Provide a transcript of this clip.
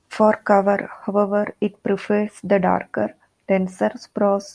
For cover, however, it prefers the darker, denser spruce